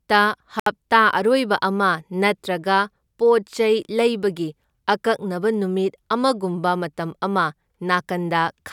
ꯍꯞꯇꯥ ꯑꯔꯣꯏꯕ ꯑꯃ ꯅꯠꯇ꯭ꯔꯒ ꯄꯣꯠ ꯆꯩ ꯂꯩꯕꯒꯤ ꯑꯀꯛꯅꯕ ꯅꯨꯃꯤꯠ ꯑꯃꯒꯨꯝꯕ ꯃꯇꯝ ꯑꯃ ꯅꯥꯀꯟꯗ